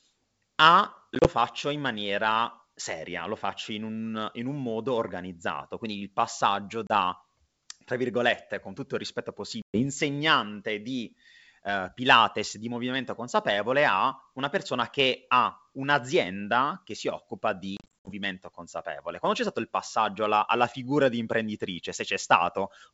a lo faccio in maniera seria, lo faccio in un, in un modo organizzato, quindi il passaggio da tra virgolette, con tutto il rispetto possibile, insegnante di eh, Pilates di movimento consapevole a una persona che ha un'azienda che si occupa di movimento consapevole. Quando c'è stato il passaggio alla, alla figura di imprenditrice, se c'è stato,